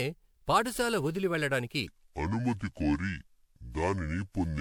పాఠశాల వదిలి వెళ్ళడానికి అనుమతి కోరి, దానిని